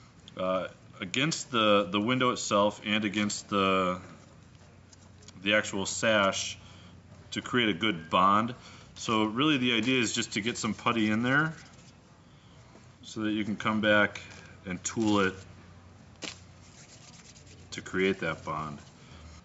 uh, against the, the window itself and against the, the actual sash to create a good bond. So really the idea is just to get some putty in there so that you can come back and tool it to create that bond.